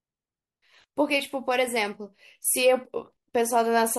Porque, tipo, por exemplo, se eu- o pessoal da Nação